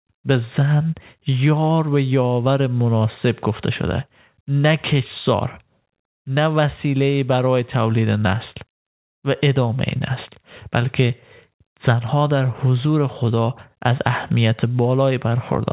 به زن یار و یاور مناسب گفته شده نه کشزار نه وسیله برای تولید نسل و ادامه نسل بلکه زنها در حضور خدا از اهمیت بالایی برخوردار